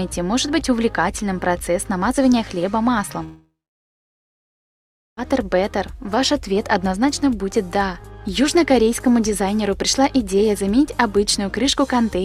может быть увлекательным процесс намазывания хлеба маслом? Butter Better ваш ответ однозначно будет «да», Южнокорейскому дизайнеру пришла идея заменить обычную крышку контейнера